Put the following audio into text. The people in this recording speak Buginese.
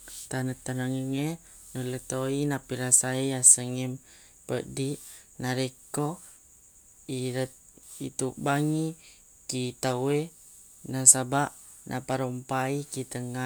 taneng-tanengengnge nulle toi napirasai asengnge peddi narekko ire- itubbangngi ki tauwe nasabaq naparompai ki tengngana